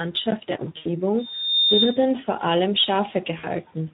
Heidelandschaft der Umgebung wurden vor allem Schafe gehalten.